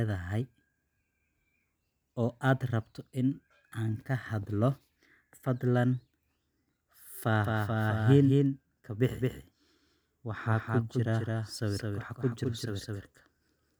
leedahay oo aad rabto in aan ka hadlo, fadlan faahfaahin ka bixi waxa ku jira sawirka.